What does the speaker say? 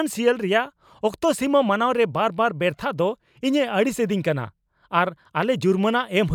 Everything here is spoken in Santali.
ᱯᱷᱤᱱᱟᱱᱥᱤᱭᱟᱞ ᱨᱮᱭᱟᱜ ᱚᱠᱛᱚ ᱥᱤᱢᱟᱹ ᱢᱟᱱᱟᱣ ᱨᱮ ᱵᱟᱨᱵᱟᱨ ᱵᱮᱨᱛᱷᱟᱜ ᱫᱚ ᱤᱧᱮ ᱟᱹᱲᱤᱥ ᱮᱫᱤᱧ ᱠᱟᱱᱟ ᱟᱨ ᱟᱞᱮ ᱡᱩᱨᱢᱟᱱᱟ ᱮᱢ